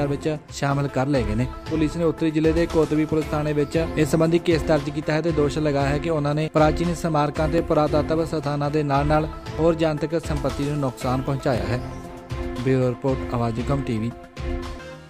R ਵਿੱਚ ਸ਼ਾਮਲ ਕਰ ਲਏ ਗਏ ਨੇ ਪੁਲਿਸ ਨੇ ਉੱਤਰੀ ਜ਼ਿਲ੍ਹੇ ਦੇ ਕੋਤਵੀ ਪੁਲਿਸ ਥਾਣੇ ਵਿੱਚ ਇਸ ਸੰਬੰਧੀ ਕੇਸ ਦਰਜ ਕੀਤਾ ਹੈ ਤੇ ਦੋਸ਼ ਲਗਾਇਆ ਹੈ ਕਿ ਉਹਨਾਂ ਨੇ ਪ੍ਰਾਚੀਨ ਸਮਾਰਕਾਂ ਤੇ ਪੁਰਾਤੱਤਵ ਸਥਾਨਾਂ ਦੇ ਨਾਲ ਨਾਲ ਹੋਰ ਜਨਤਕ ਸੰਪਤੀ ਨੂੰ ਨੁਕਸਾਨ ਪਹੁੰਚਾਇਆ ਹੈ ਬਿਊਰੋ ਰਿਪੋਰਟ ਆਵਾਜ਼ੀ ਕਮ ਟੀਵੀ